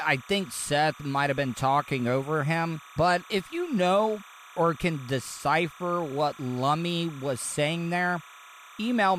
I think Seth might have been talking over him. But if you know or can decipher what Lummy was saying there, email